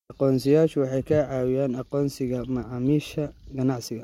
Aqoonsiyeyaashu waxay caawiyaan aqoonsiga macaamiisha ganacsiga.